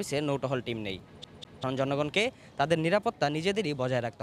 সার্ভিসের নৌটহল টিম নেই সাধারণ জনগণকে তাদের নিরাপত্তা নিজেদেরই বজায় রাখতে